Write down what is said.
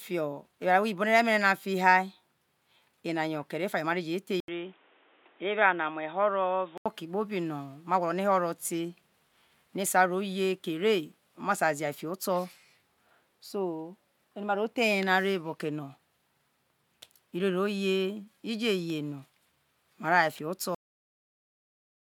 fi eware iyibo ne re mere na fiha kere efa jo no mare je there re ejo era na muo ehoro evao oke kpobi no ma gwolo no ehoro te he sa ro ye kere ma sai zia fiho oto ere maro te eye na ire ro ye ije yenor ma re woai fiho oto